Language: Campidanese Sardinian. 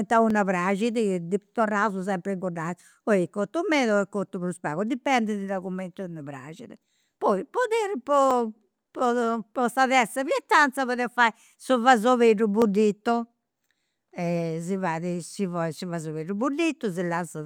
a una praxit, torraus sempri ingudanis. Poi cotu meda o cotu prus pagu, dipendit de cumenti a unu praxit. Poi po sa terza pietanza podeus fai su fasobeddu, si fait si fait su fasobeddu budditu, si lasat